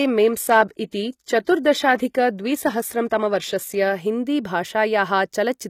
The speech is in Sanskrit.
मेमसाब् इति चतुर्दशाधिक द्विसहस्रं तमवर्षस्य हिन्दीभाषायाः चलच्चित्रम्